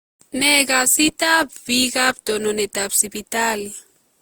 Ne kasit ap pik ap tononet ap Sipitali?